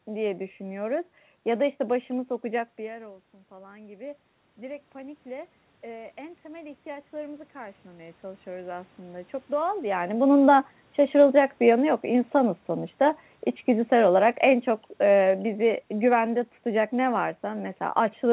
diye düşünüyoruz. Ya da işte başımı sokacak bir yer olsun falan gibi. Direkt panikle e, en temel ihtiyaçlarımızı karşılamaya çalışıyoruz aslında. Çok doğal yani. Bunun da şaşırılacak bir yanı yok. İnsanız sonuçta. İçgüdüsel olarak en çok e, bizi güvende tutacak ne varsa mesela açlığımızı